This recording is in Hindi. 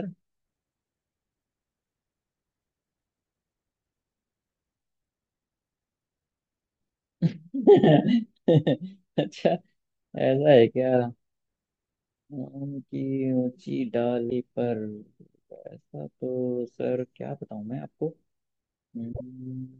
सर अच्छा ऐसा है क्या आम की ऊंची डाली पर ऐसा तो सर क्या बताऊं मैं आपको हम्म,